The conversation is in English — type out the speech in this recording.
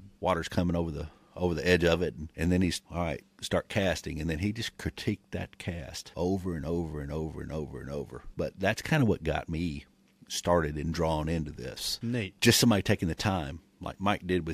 water's coming over the over the edge of it. And, and then he's, all right, start casting. And then he just critiqued that cast over and over and over and over and over. But that's kind of what got me started and drawn into this. Neat. Just somebody taking the time, like Mike did